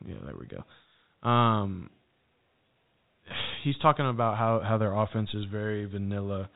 Yeah, there we go. Um, he's talking about how how their offense is very vanilla.